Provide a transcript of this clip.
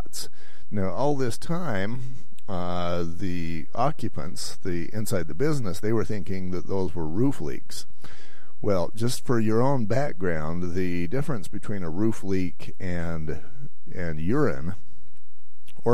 dots. Now, all this time, uh, the occupants, the inside the business, they were thinking that those were roof leaks. Well, just for your own background, the difference between a roof leak and and urine, or